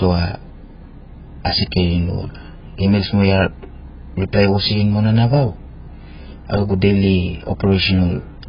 logo asekerini logo, imeils mogeri a replai gosirini vau au gegu deili opereisin